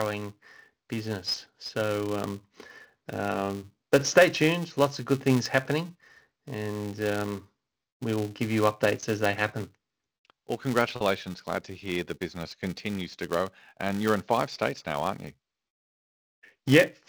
growing business. So, um, um, but stay tuned. Lots of good things happening, and um, we will give you updates as they happen. Well, congratulations. Glad to hear the business continues to grow. And you're in five states now, aren't you? Yep,